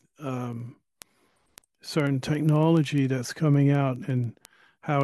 um, certain technology that's coming out and how